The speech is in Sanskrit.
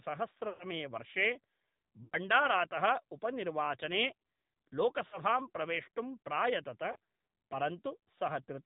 वर्षे भण्डारातः उपनिर्वाचने लोकसभां प्रवेष्टुं प्रायतत, परन्तु सः